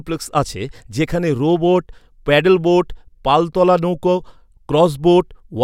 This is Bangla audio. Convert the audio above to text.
কমপ্লেক্স আছে যেখানে রো বোট, প্যাডেলবোট, পালতোলা নৌকা, ক্রজ বোট,